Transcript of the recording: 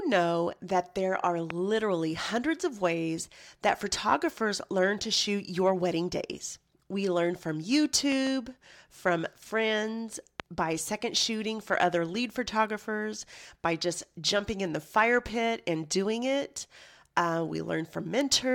know that there are literally hundreds of ways that photographers learn to shoot your wedding days? We learn from YouTube, from friends, by second shooting for other lead photographers, by just jumping in the fire pit and doing it. Uh, we learn from mentors,